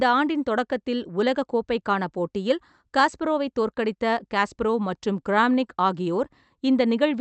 ஆண்டின் தொடக்கத்தில் உலக கோப்பைக்கான போட்டியில் காஸ்பரோவை தோற்கடித்த காஸ்பரோவ் மற்றும் கிராம்னிக் ஆகியோர் இந்த நிகழ்வில்